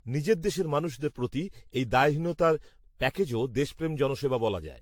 নিজের দেশের মানুষদের প্রতি এই দায়হীনতার প্যাকেজও, দেশপ্রেম জনসেবা বলা যায়